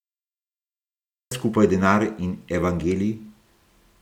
skupaj denar in evangelij?